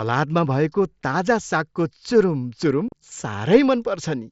सलादमा भएको ताजा सागको चुरुम चुरुम साह्रै मन पर्छ नि।